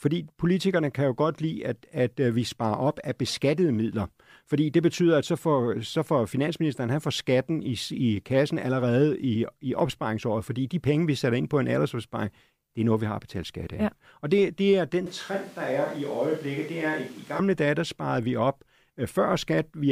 fordi politikerne kan jo godt lide, at, at, øh, vi sparer op af beskattede midler. Fordi det betyder, at så får, så får finansministeren, han får skatten i, i kassen allerede i, i opsparingsåret, fordi de penge, vi sætter ind på en aldersopsparing, det er noget, vi har betalt skat af. Ja. Og det, det er den trend, der er i øjeblikket. Det er, i, i gamle dage, der sparede vi op øh, før skat via